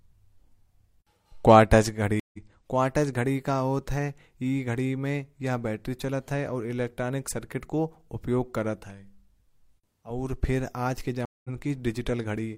क्वार्टास घड़ी क्वार्टास घड़ी का होता है ई घड़ी में यह बैटरी चलाता है। और इलेक्ट्रॉनिक सर्किट का उपयोग करता है। और फिर आज के जमाना की डिजिटल घड़ी।